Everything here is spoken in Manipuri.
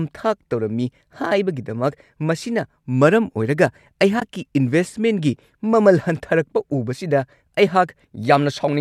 ꯅꯝꯊꯥꯛ ꯇꯧꯔꯝꯃꯤ ꯍꯥꯏꯕꯒꯤꯗꯃꯛ ꯃꯁꯤꯅ ꯃꯔꯝ ꯑꯣꯏꯔꯒ ꯑꯩꯍꯥꯛꯀꯤ ꯏꯟꯚꯦꯁꯠꯃꯦꯟꯒꯤ ꯃꯃꯜ ꯍꯟꯊꯔꯛꯄ ꯎꯕꯁꯤꯗ ꯑꯩꯍꯥꯛ ꯌꯥꯝꯅ ꯁꯥꯎꯅꯤꯡꯉꯤ